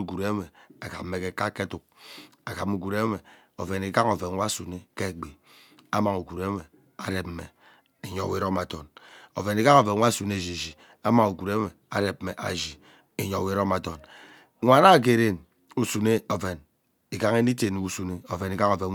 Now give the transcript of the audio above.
ugwuru uwe agham mme ke kaeke eduk aghara agwuru nwe, oven ighaha oven we asune ke egbi amang ugwuru areme eyewo iromadom oven ighaha oven we asune eshishi ammang ugwuru nwe arep mme ashi mme iyewo iromadom nwana gee ren usune oven ighaha anything we usune oven ighaha